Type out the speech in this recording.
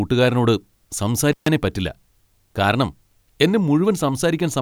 കൂട്ടുകാരനോട് സംസാരിക്കാനേ പറ്റില്ല., കാരണം എന്നെ മുഴുവൻ സംസാരിക്കാൻ